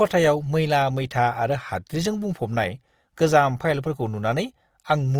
खथायाव मैला-मैथा आरो हाद्रिजों बुंफबनाय गोजाम फाइलफोरखौ नुनानै आं